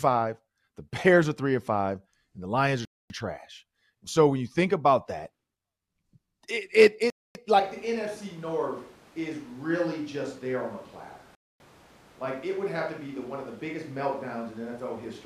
five. The Bears are three and five. And the Lions are trash. So when you think about that, it, it, it like the NFC North is really just there on a platter. Like it would have to be the one of the biggest meltdowns in NFL history for them